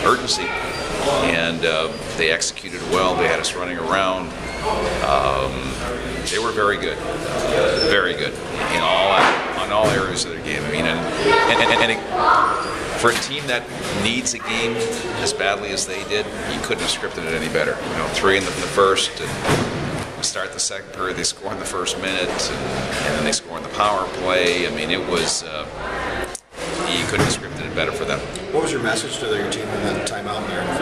urgency, and uh, they executed well. They had us running around. Um, they were very good, very good in all on all areas of their game. I mean, and, and it, for a team that needs a game as badly as they did, you couldn't have scripted it any better. You know, three in the first, and start the second period, they score in the first minute, and, and then they score in the power play. I mean, it was, uh, you couldn't have scripted it better for them. What was your message to the team in that timeout there in the